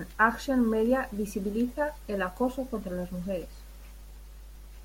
Action & Media visibiliza el acoso contra las mujeres